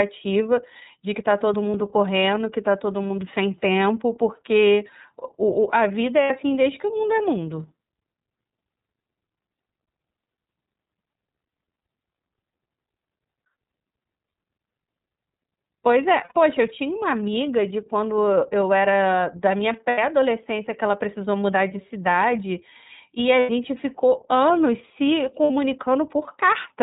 justificativa de que tá todo mundo correndo, que tá todo mundo sem tempo, porque o, o- a vida é assim desde que o mundo é mundo. Pois é, poxa, eu tinha uma amiga de quando eu era da minha pré-adolescência que ela precisou mudar de cidade e a gente ficou anos se comunicando por carta.